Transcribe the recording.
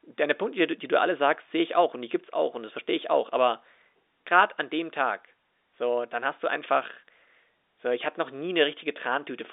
deine Punkte, die, die du alle sagst, sehe ich auch und die gibt es auch und das verstehe ich auch, aber gerade an dem Tag, so, dann hast du einfach, so, ich hatte noch nie eine richtige Trantüte